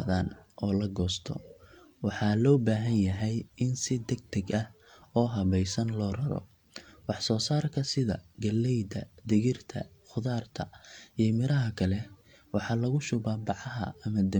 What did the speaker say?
oo la goosto, waxaa loo baahan yahay in si degdeg ah oo habaysan loo raro. Waxsoosaarka sida galleyda, digirta, khudaarta iyo miraha kale waxaa lagu shubaa bacaha ama